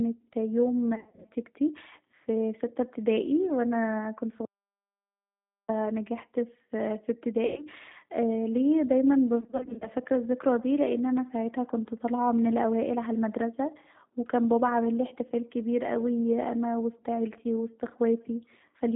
كانت يوم نتيجتي في سته ابتدائي وانا كنت صغيره نجحت في ابتدائي ليه دايما بفضل فاكره الذكري دي لأن انا ساعتها كنت طالعه من الاوائل علي المدرسه وكان بابا عاملي احتفال كبير اوي انا وسط عيلتي ووسط اخواتي ف